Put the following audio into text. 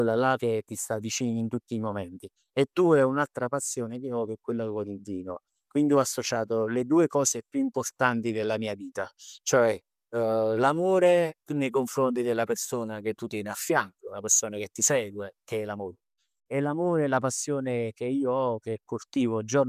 chellallà che ti sta vicino in tutti i momenti e due un'altra passione che ho che è quella di bere vino. Quindi ho associato le due cose più importanti della mia vita, cioè l'amore nei confronti della persona che tu tieni affianco, la persona che ti segue, che è la moglie e l'amore e la passione che io ho e che coltivo giorno